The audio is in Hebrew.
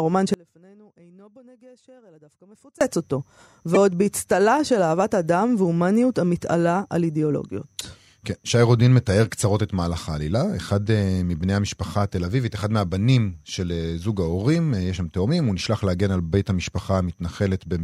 שהרומן מפוצץ אותו. ועוד באצטלה של אהבת אדם והומניות המתעלה על אידיאולוגיות. כן, שי רודין מתאר קצרות את מהלך העלילה. אחד uh, מבני המשפחה התל אביבית, אחד מהבנים של uh, זוג ההורים, uh, יש שם תאומים, הוא נשלח להגן על בית המשפחה המתנחלת